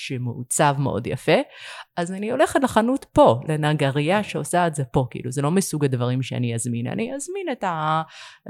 שמעוצב מאוד יפה, אז אני הולכת לחנות פה, לנגרייה שעושה את זה פה, כאילו זה לא מסוג הדברים שאני אזמין, אני אזמין את ה...